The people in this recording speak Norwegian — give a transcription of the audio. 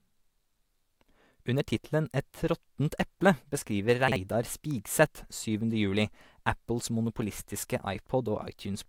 Under tittelen "Et råttent eple" beskriver Reidar Spigseth 7. juli Apples monopolistiske iPod- og